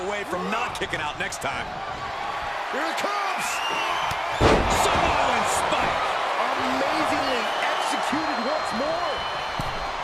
away from not kicking out next time. Here it comes! Samoan spike! Amazingly executed once more.